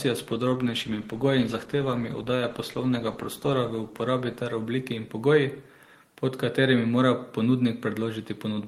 s podrobnejšimi pogoji in zahtevami oddaje poslovnega prostora v uporabo ter obliko in pogoji, pod katerimi mora ponudnik predložiti ponudbo.